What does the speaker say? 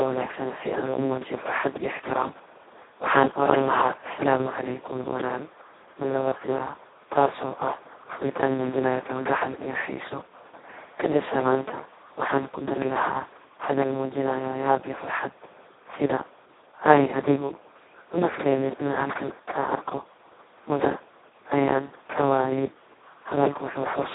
wanaagsan si aan u muujiyo farxadda iyo ixtiraamka. Waxaan oran lahaa, “Asalaamu calaykum, walaal? Ma nabad baa?” Taasoo ah furitaan muujinaya kalgacal iyo xiiso. Kadib salaanta, waxaan ku dari lahaa hadal muujinaya yaab iyo farxad sida, “Aaway adigu! Maba filayn inaan halkan kaa arko. Muddo ayaan kaa waayey.” Hadalkan wuxuu fursad